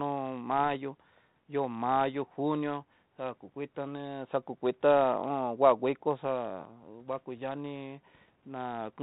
no mayo yo'ó mayo junio xa kuitané xa ku kuitá, ta o'on ngua nguito xa'á ho yani na